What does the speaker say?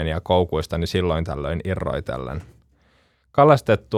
koukuistani silloin tällöin irroitellen. Kalastettuani,